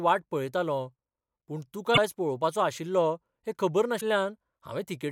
वाट पळयतालों, पूण तुका आयज पळोवपाचो आशिल्लो हें खबर नाशिल्ल्यान हांवें तिकेटी